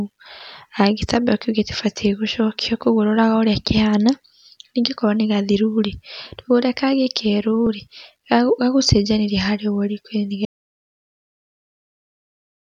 gĩtrambaya kĩu gĩtibatie gũcokia kwa ũguo, ũroraga ũria kĩhana nĩngĩ okorwo nĩ gathiru rĩ ndũgũre kangĩ kerũ ka gũcenjanĩrĩa harĩa riko-inĩ nĩgetha